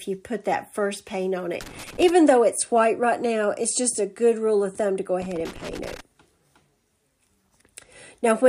you put that first paint on it. Even though it's white right now, it's just a good rule of thumb to go ahead and paint it. Now when